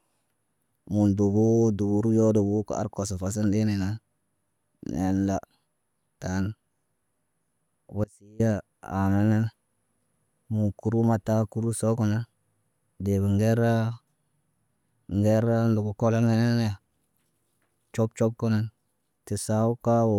Mun dubuu, dubu riyo doboo ka arkos fasen ɗe nenən. Neen la taan wosiya, aana nan. Mokuru mata kuru soo kə na. Deeb ŋgeraa ŋgera dogo kolo nana nee. Cob cob kə nan tə sawuk ka